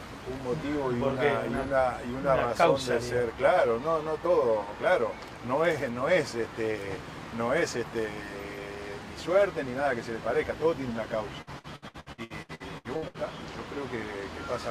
un motivo y una, y una, razón de ser, claro, no, no todo, claro, no es, no es este, no es este ni suerte ni nada que se le parezca, todo tiene una causa. Y, bueno, yo creo que, pasa